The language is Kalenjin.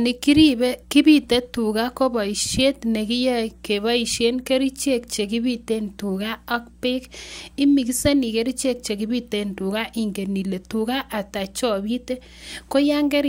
kipite tugaa KO boishiet nekiyoe keboishien kerichek chekibiten tugaa ak beek, kimikseni kerichek chekibiiten tugaa ak ingen Ile tugaa ata cheibite. Koyaan